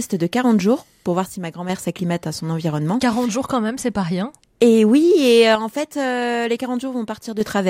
test de 40 jours pour voir si ma grand-mère s'acclimate à son environnement. 40 jours quand même, c'est pas rien. Et oui, et euh, en fait, les 40 jours vont partir de travers.